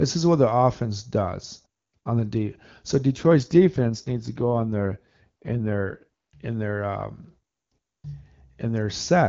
this is what the offense does on the D. De- so Detroit's defense needs to go on their in their in their um, in their set